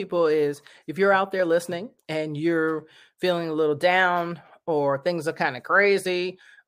people is, if you're out there listening and you're feeling a little down, or things are kind of crazy,